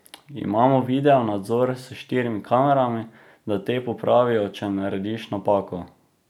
Imamo videonadzor s štirimi kamerami, da te popravijo, če narediš napako.